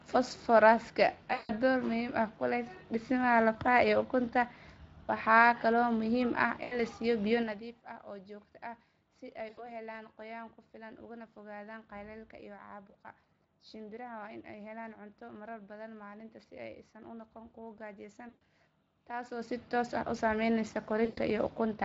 fosfooraska door muhiim ah ku leh dhismaha lafaha iyo ukunta. Waxaa kaloo muhiim ah la siiyo biyo nadiif ah oo joogto ah si ay helaan qoyaan ku filan ugana fogaadaan qallaylka iyo caabuqa. Shimbiraha waa in ay helaan cunto marar badan maalintii si aysan u noqon kuwo gaajeysan taasoo si toos ah u saameyneysa korriinka iyo ukunta.